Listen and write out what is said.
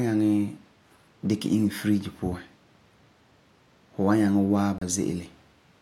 nyaŋɛ dikɛ iŋɛ fridge puan, fu wan nyaŋɛ waaba ba ze'ele.